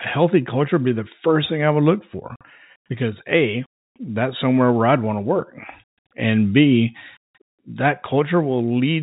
a healthy culture would be the first thing I would look for because A, that's somewhere where I'd want to work. And B, that culture will lead